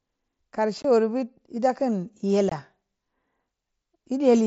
kar she’ wuro bu e’ da kən ye'la e’ de’ li